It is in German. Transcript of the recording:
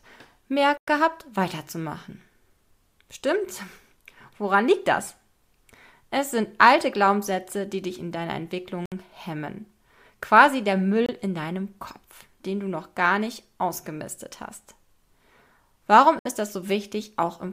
mehr gehabt, weiterzumachen. Stimmt? Woran liegt das? Es sind alte Glaubenssätze, die dich in deiner Entwicklung hemmen. Quasi der Müll in deinem Kopf, den du noch gar nicht ausgemistet hast. Warum ist das so wichtig, auch im